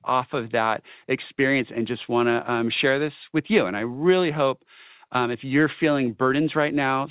off of that experience and just want to um, share this with you. And I really hope. Um, if you're feeling burdens right now,